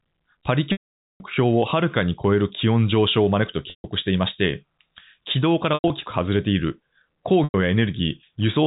パリ協目標をはるかに超える気温上昇を招くと警告していまして、軌道から大きく外れている工業やエネルギー、輸送